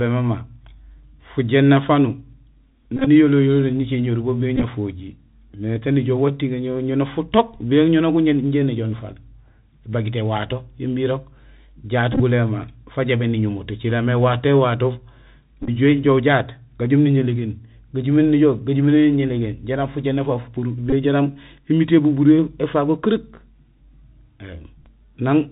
mama, fujééna fanu nang niyolo yolo ñicé ñrubo ou bien ñafojiir; mais sén ijoow watiŋé ñoniyee futook ou bien ñono guñéén injé on néjoow nufaal; ibajut éwato imbi irok jaat gulé ma. Fajébéy niñumut écilaam mé éwato wato, nijuhé ijoow jaat, gajoom niñalagéén, gajuménum nijoow, gajuménum yaya injé néjoow jaraam fujééna fafu fupurul wala jaraam émiit yayu bumburum yo éfago kereek. Nang